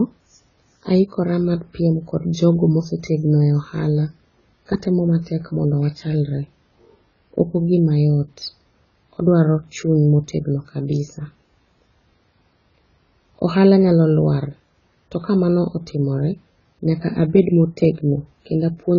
aikora mar piem kod jogo mosetegno e ohala katemo mondo wachlre. Ok ogima yot odwaro chuny motegno kabisa. Ohala nyalo lwar to kamano otimore nyaka abed motegno kendo apuonjra